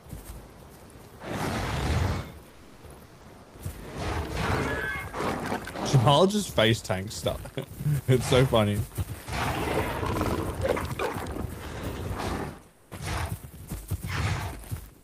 Jamal just face tank stuff. it's so funny.